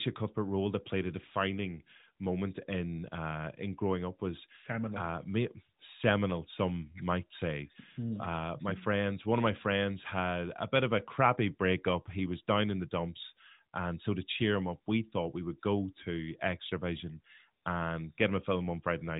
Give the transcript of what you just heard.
Cuthbert role that played a defining moment in uh, in growing up was seminal. Uh, Me- seminal, some might say. Mm. my hmm. friends, one of my friends had a bit of a crappy breakup. He was down in the dumps, and so to cheer him up, we thought we would go to Xtra-vision and get him a film on Friday night.